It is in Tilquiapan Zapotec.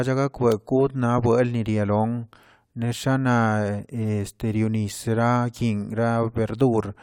kachogak kodnabuen nirialon neshanaeste rionisara yinꞌ ra verdur